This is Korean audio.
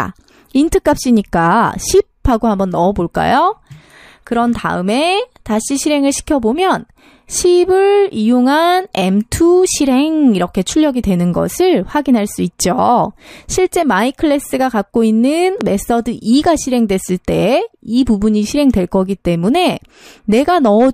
인트 값이니까 10 하고 한번 넣어볼까요? 그런 다음에 다시 실행을 시켜보면 10을 이용한 M2 실행 이렇게 출력이 되는 것을 확인할 수 있죠. 실제 마이 클래스가 갖고 있는 메서드 2가 실행됐을 때 이 부분이 실행될 거기 때문에 내가 넣어준